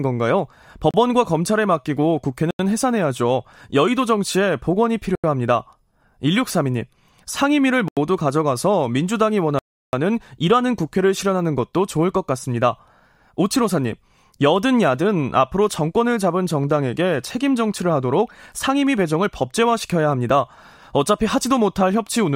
건가요? 법원과 검찰에 맡기고 국회는 해산해야죠. 여의도 정치에 복원이 필요합니다. 1632님, 상임위를 모두 가져가서 민주당이 원하는 일하는 국회를 실현하는 것도 좋을 것 같습니다. 오칠호사님, 여든 야든 앞으로 정권을 잡은 정당에게 책임 정치를 하도록 상임위 배정을 법제화시켜야 합니다. 어차피 하지도 못할 협치